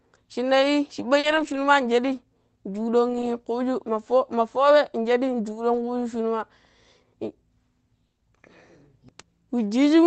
shinnai chiɓɓa̱ sherep shinuma nshaɗi njukɗn ƙuuju ma fo̱o̱ ma fo̱o̱be nshadi njukɗon ƙuuju shinu ma wu jiijimu